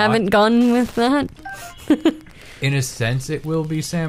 haven't gone with that. In a sense, it will be Sam